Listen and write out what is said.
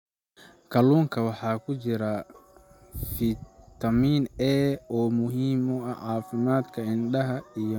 Kalluunka waxaa ku jira fitamiin A oo muhiim u ah caafimaadka indhaha iyo